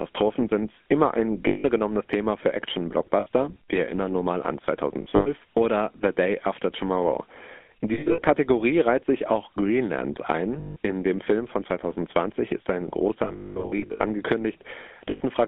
sind immer ein gerne genommenes Thema für Action-Blockbuster. Wir erinnern nur mal an 2012 oder The Day After Tomorrow. In diese Kategorie reiht sich auch Greenland ein. In dem Film von 2020 ist ein großer Meteorit angekündigt, dessen